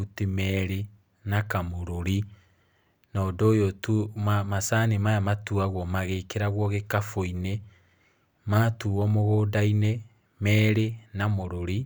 mahuti merĩ na kamũrũri. No ũndũ ũyũ, macani maya matuagwo magĩkĩragwo gĩkabũ-inĩ. Matuwo mũgũnda-inĩ merĩ na mũrũri,